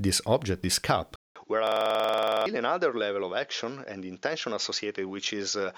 this object, this cup. Whereas still another level of action and intention associated, which is, uh,